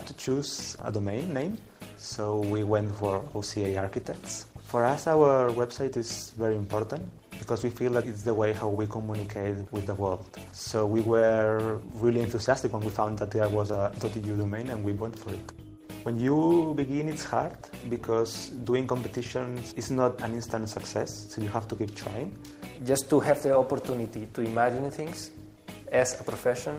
to choose a domain name, so we went for OCA Architects. For us, our website is very important because we feel that it's the way how we communicate with the world. So we were really enthusiastic when we found that there was a .eu domain and we went for it. When you begin, it's hard because doing competitions is not an instant success, so you have to keep trying. Just to have the opportunity to imagine things as a profession,